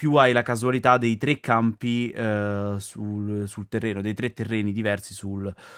più hai la casualità dei tre campi uh, sul, sul, terreno, dei tre terreni diversi sul,